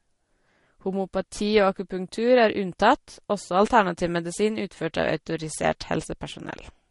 Homøopati og akupunktur er unntatt, også alternativ medisin utført av autorisert helsepersonell.